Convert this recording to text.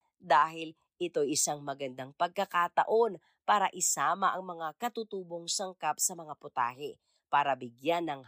Dahil ito isang magandang pagkakataon para isama ang mga katutubong sangkap sa mga putahe para bigyan ng